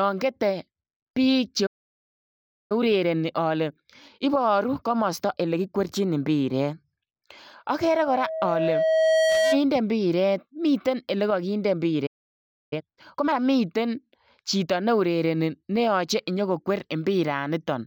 naan getee biik cheureereni ale ibaruu komosta ale kikwerjiin mpireet agere kora ale kaginde mpireet miten ole kagindei mpireet ko mara miten chitoo neurerenii neyachei inyogokwer mpiraan nitoon